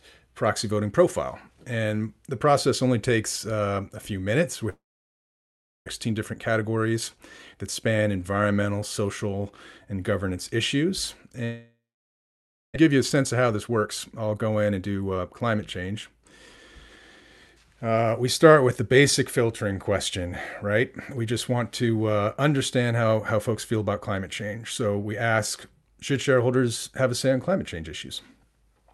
proxy voting profile. And the process only takes uh, a few minutes. We 16 different categories that span environmental, social, and governance issues. give you a sense of how this works, I'll go in and do uh, climate change. Uh, we start with the basic filtering question, right? We just want to uh, understand how, how folks feel about climate change. So we ask should shareholders have a say on climate change issues?